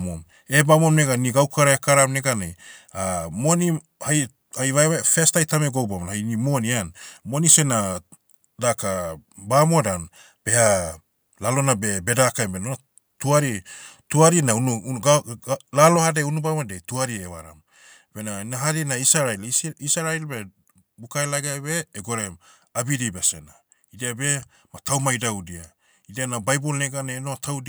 Ehebamom negan ni gaukara ekaram neganai, moni, hai- hai vaevae first ai tame gwau bamona hai ni moni an, moni sena, daka bamo dan, beha, lalona beh- bedakaiam ben una, tuari- tuari na unu- unu gav- ga- lalohadai unubamodiai tuari evaram. Bena ina hari na isarael. Ise- isarael beh, buka helagai beh, egoraiam, abidi besena. Idia beh, ma tauma idaudia. Idia na bible neganai enoho taudia